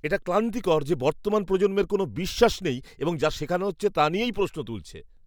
এটা ক্লান্তিকর যে বর্তমান প্রজন্মের কোনও বিশ্বাস নেই এবং যা শেখানো হচ্ছে তা নিয়েই প্রশ্ন তুলছে।